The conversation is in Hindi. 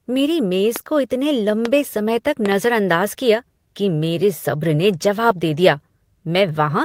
मेरी मेज़ को इतने लंबे समय तक नजरअंदाज किया कि मेरे सब्र ने जवाब दे दिया। मैं वहाँ